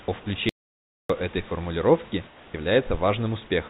о включении этой формулировки является важным успехом.